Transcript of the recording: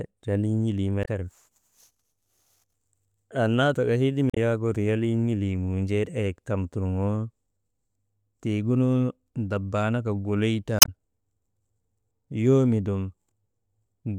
n̰ilii n̰ilii seref. Annaa tika hedimee riyalii n̰ilii nuujeenu eyek tam turŋoonaa tiigunu ndabaanaka guliytan yoomo dum